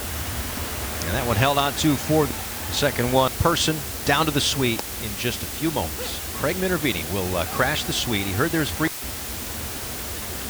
And that one held on to for the second one. Person down to the suite in just a few moments. Craig Minervini will uh, crash the suite. He heard there's free.